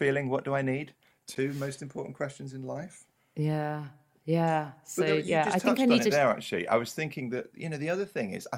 feeling? What do I need? two most important questions in life. Yeah. Yeah. So yeah, I think I need to there actually. I was thinking that you know the other thing is I